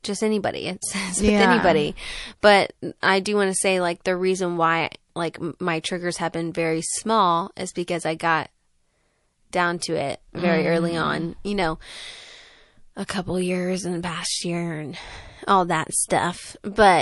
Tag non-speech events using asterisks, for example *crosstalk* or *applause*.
just anybody. *laughs* It's, says with yeah. anybody. But I do want to say, like, the reason why, like, my triggers have been very small is because I got down to it very mm. early on, you know a couple years and past year and all that stuff. But